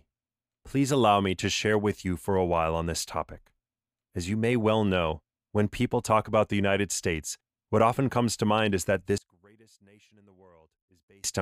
Please allow me to share with you for a while on this topic. As you may well know, when people talk about the United States, what often comes to mind is that this greatest nation in the world is based